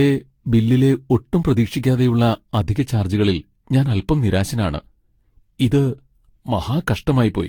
ബില്ലിലെ ഒട്ടും പ്രതീക്ഷിക്കാതെയുള്ള അധിക ചാർജുകളിൽ ഞാൻ അൽപ്പം നിരാശനാണ്, ഇത് മഹാ കഷ്ടമായിപ്പോയി.